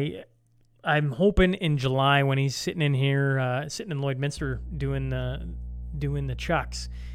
I I'm hoping in July when he's sitting in here, uh, sitting in Lloydminster doing the doing the chucks,